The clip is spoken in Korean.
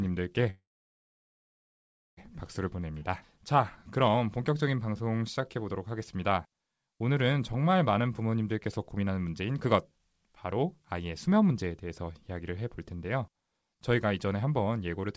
부모님들께 박수를 보냅니다. 자, 그럼 본격적인 방송 시작해 보도록 하겠습니다. 오늘은 정말 많은 부모님들께서 고민하는 문제인 그것 바로 아이의 수면 문제에 대해서 이야기를 해볼 텐데요. 저희가 이전에 한번 예고를